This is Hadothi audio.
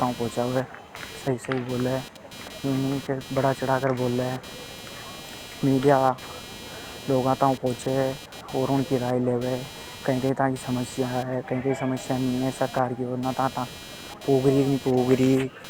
छावे। मीडिया हाला लोगा तक पहुंचे और उनकी राय लेवे।